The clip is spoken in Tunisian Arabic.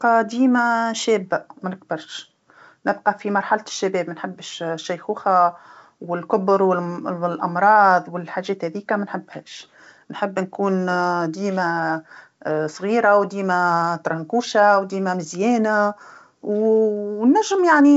نبقى ديما شابه ما نكبرش، نبقى في مرحلة الشباب، ما نحبش الشيخوخه والكبر وال- الأمراض والحاجات هاذيكا مانحبهاش، نحب نكون ديما صغيره وديما طرنكوشه وديما مزيانه و ونجم يعني